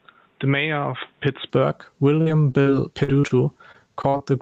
The Mayor of Pittsburgh, William "Bill" Peduto, called the